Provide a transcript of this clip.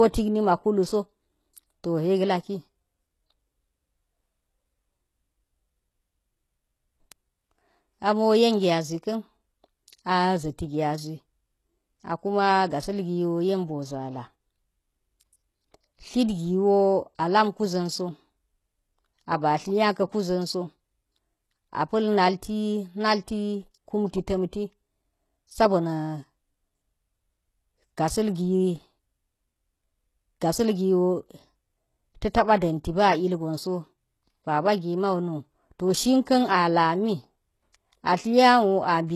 ta ni ma kulu so, to yek laki. Amo yen gyazi kan a za ti gyazi akima gasil giwo a lam kuzan so, a tlaya ka̱ kuzan so, a pa̱l nalti, nalti kunfi ta mti, sa bona gasal, gasal giwo, ta̱ taba̱ danti ba il gonso baba girman nu to shin kan a lami ba tliyawu a